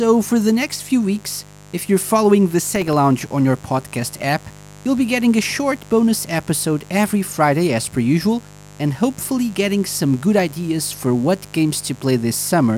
So, for the next few weeks, if you're following the Sega Lounge on your podcast app, you'll be getting a short bonus episode every Friday as per usual, and hopefully getting some good ideas for what games to play this summer